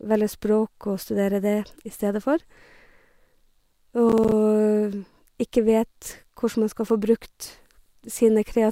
velger språk og studerer dét i stedet for, og ikke vet kossen man skal få brukt sine kreative